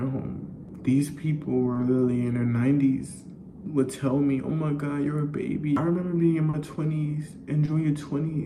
home. These people were literally in their 90s would tell me, oh my God, you're a baby. I remember being in my 20s. Enjoy your 20s.